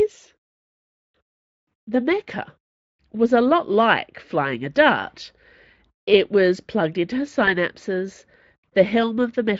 The Mecha was a lot like flying a dart. It was plugged into her synapses, the helm of the metal